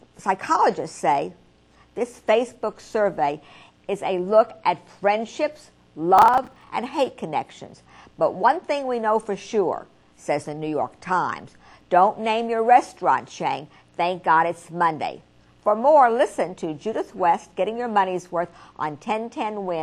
psychologists say this Facebook survey is a look at friendships, love, and hate connections. But one thing we know for sure, says the New York Times don't name your restaurant chain. Thank God it's Monday. For more, listen to Judith West, Getting Your Money's Worth on 1010 Wins,